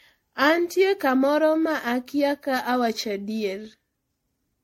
Antie kamoro ma akiya ka awacho adier